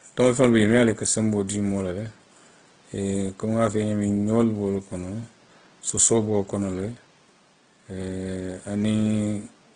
domofeŋolu bi jee le minnu ye a loŋ ko i ka senboo dii moo la le; ko nwa fo i ye ňaamiŋ ňoo be wolu le kono. sosdoo be wo kono, aniŋ